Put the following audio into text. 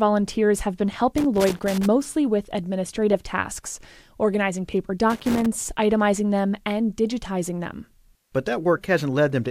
volunteers have been helping Lloydgren mostly with administrative tasks, organizing paper documents, itemizing them, and digitizing them. But that work hasn't led them to